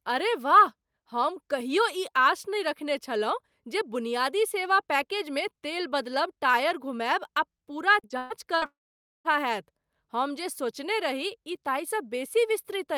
अरे वाह, हम कहियो ई आश नै रखने छलहुँ जे बुनियादी सेवा पैकेजमे तेल बदलब, टायर घुमायब आ पूरा जाञ्च करबाक होयत। हम जे सोचने रही ई ताहिसँ बेसी विस्तृत